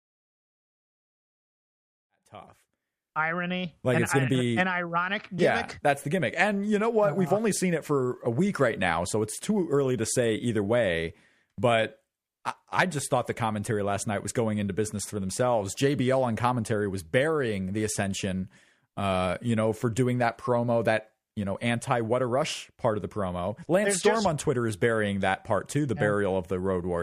guys who aren't self aware and they're really not that tough. Irony. Like it's going to be an ironic gimmick. Yeah, that's the gimmick. And you know what? Uh-huh. We've only seen it for a week right now, so it's too early to say either way. But I just thought the commentary last night was going into business for themselves. JBL on commentary was burying the Ascension, uh, you know, for doing that promo, that, you know, anti What a Rush part of the promo. Lance there's Storm just, on Twitter is burying that part too, the yeah. burial of the Road